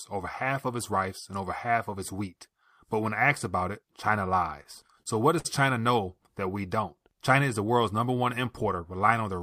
over half of its rice, and over half of its wheat. But when asked about it, China lies. So what does China know that we don't? China is the world's number one importer, relying on the